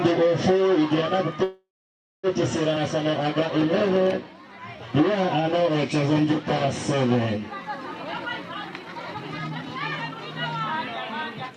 ndeko fo idirana kutete sera ndasa na aga imewe ya ana echazo ndio para 7